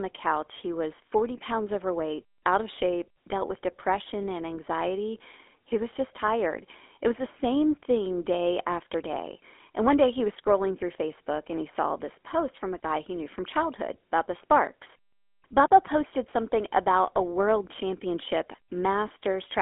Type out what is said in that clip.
the couch. He was 40 pounds overweight, out of shape, dealt with depression and anxiety. He was just tired. It was the same thing day after day. And one day he was scrolling through Facebook and he saw this post from a guy he knew from childhood, Bubba Sparks. Bubba posted something about a world championship masters